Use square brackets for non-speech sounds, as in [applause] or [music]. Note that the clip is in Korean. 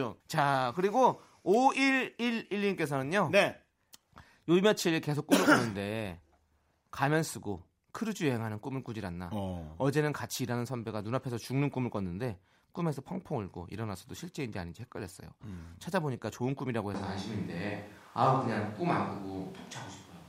자, 그리고 5111님께서는요. 네. 요 며칠 계속 꿈을 꾸는데 [coughs] 가면 쓰고 크루즈 여행하는 꿈을 꾸질 않나. 어. 제는 같이 일하는 선배가 눈앞에서 죽는 꿈을 꿨는데 꿈에서 펑펑 울고 일어나서도 실제인지 아닌지 헷갈렸어요. 음. 찾아보니까 좋은 꿈이라고 해서 안심인데 아우 그냥 꿈 안 꾸고 푹 자고 싶어요.